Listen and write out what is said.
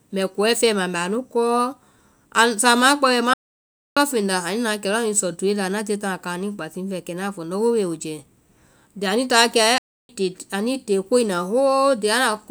mbɛ kɔɛ fɛma mbɛ anu kɔ, anu-samaã wɛ ma lɔŋfeŋ la, anu na wa kɛ lɔɔ anuĩ sɔ doore la na tie táa na kaŋ anui kpatí ŋ fɛ, kɛ na a fɔ ndɔ wo bee woe jɛɛ. Zi anuĩ táa wa kɛɛ tee- anuĩ tee koi na whole day, anda